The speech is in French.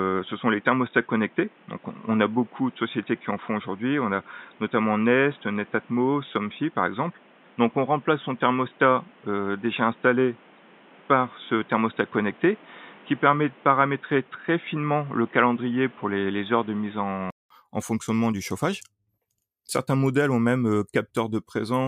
ce sont les thermostats connectés. Donc on, a beaucoup de sociétés qui en font aujourd'hui. On a notamment Nest, Netatmo, Somfy par exemple. Donc on remplace son thermostat euh, déjà installé par ce thermostat connecté qui permet de paramétrer très finement le calendrier pour les, heures de mise en, fonctionnement du chauffage. Certains modèles ont même euh, capteur de présence